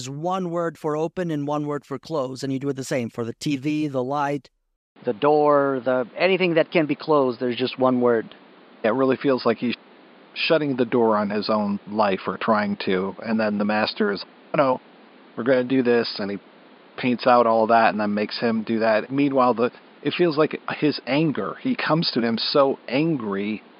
one word for open and one word for close, and you do it the same for the TV, mm-hmm. the light, the door, the anything that can be closed. There's just one word. It really feels like he's shutting the door on his own life or trying to. And then the master is, no, we're going to do this. And he paints out all that and then makes him do that. Meanwhile, the it feels like his anger, he comes to him so angry